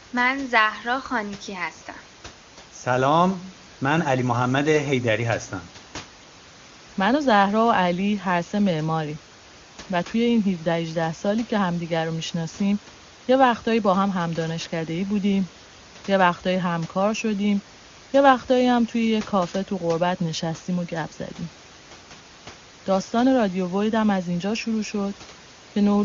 من زهرا خانیکی هستم سلام من علی محمد حیدری هستم من و زهرا و علی هر سه معماریم و توی این 17 18 سالی که همدیگر رو میشناسیم یه وقتایی با هم ای بودیم یه وقتایی همکار شدیم یه وقتایی هم توی یه کافه تو غربت نشستیم و گپ زدیم داستان رادیو ویدم از اینجا شروع شد که نوروز